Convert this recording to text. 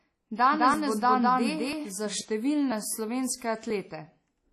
Danes bo dan D za številne slovenske atlete.